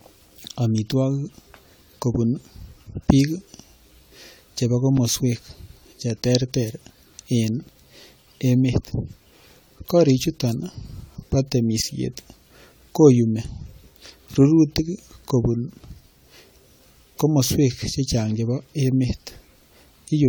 amitwogik kobun biik chebo komoswek cheterter en emet. Korichuto bo temisiet koyumi rurutik kobun komoswek chechang chebo emet.